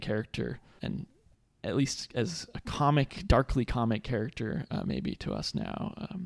character and at least as a comic, darkly comic character, uh, maybe to us now, um,